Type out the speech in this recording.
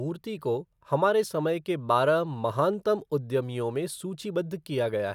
मूर्ति को हमारे समय के बारह महानतम उद्यमियों में सूचीबद्ध किया गया